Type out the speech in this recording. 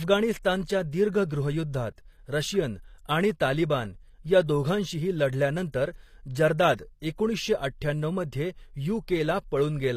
अफगाणिस्तानच्या दीर्घ गृहयुद्धात रशियन आणि तालिबान या दोघांशीही लढल्यानंतर जर्दाद एकोणीसशे अठ्ठ्याण्णऊ मध्ये यू.के.ला पळून